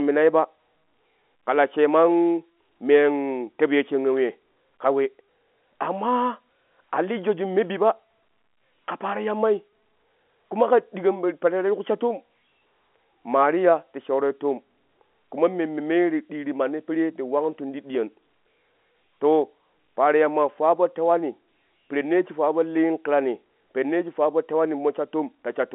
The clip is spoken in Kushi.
minai ba ka la sheman me an tebyo shangau ye ka we amma ali jos in me bi ba ka paaro yammai kuma kan digon po tere ti ku sha toom, ma ti ya ti shooro toom kuma memme mee ɗii ti manni piri ti wanguntun ti ɗiyon to paaro yamma fuwaa po tewani pirennee shi fuwa po liin kirani pirennee shi fuwa po tewani ta sha toom la sha